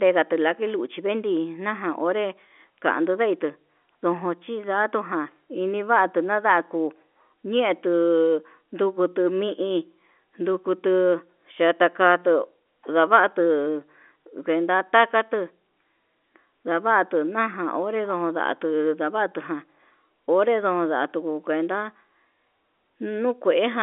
tuu kandii luchí, chikuendi naján onré kanduu ndaitu ndojón chindatuján inivatuu nadakuu ñetuu ndukutu mi'i iin ndukutu ya'a takatuu, ndavatuu kuneta takatu navatu naján onre ndonda ndatuu ndavatujan onré nuu kuenta nuu kueján,